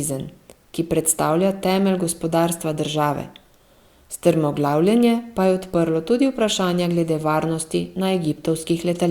turizem, ki predstavlja temelj gospodarstva države, strmoglavljenje pa je odprlo tudi vprašanja glede varnosti na egiptovskih